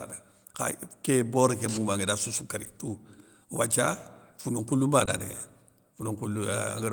daga kha, ite ké bor kén moumaŋa ida soussou kéri tou, wathia founou nkhoulou bana néy, founou nkhoulou an gar